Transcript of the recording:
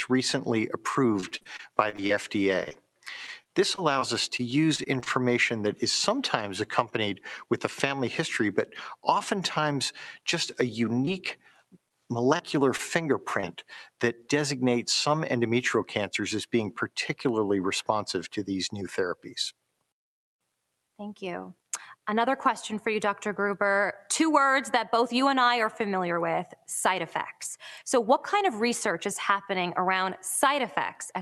recently approved by the FDA. This allows us to use information that is sometimes accompanied with a family history, but oftentimes just a unique molecular fingerprint that designates some endometrial cancers as being particularly responsive to these new therapies. Thank you. Another question for you, Dr. Gruber. Two words that both you and I are familiar with side effects. So, what kind of research is happening around side effects at